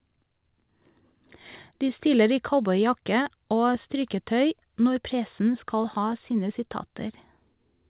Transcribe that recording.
De stiller i cowboyjakke og strikketøy når pressen skal ha sine sitater.